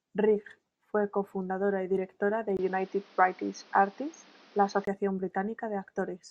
Rigg fue cofundadora y directora de United British Artists, la asociación británica de actores.